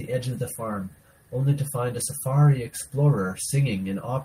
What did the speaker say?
the edge of the farm, only to find a safari explorer singing an